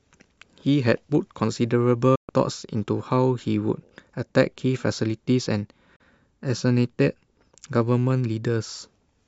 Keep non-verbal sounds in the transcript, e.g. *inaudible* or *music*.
*noise* he had put considerable thoughts into how he would attack key facilities and assassinate government leaders